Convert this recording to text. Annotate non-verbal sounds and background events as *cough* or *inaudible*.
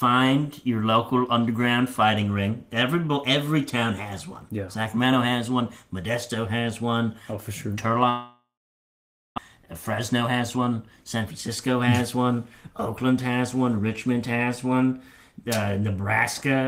find your local underground fighting ring. Every every town has one. Yeah. Sacramento has one. Modesto has one. Oh, for sure. Turlock Uh, Fresno has one. San Francisco has *laughs* one. Oakland has one. Richmond has one. Uh, Nebraska.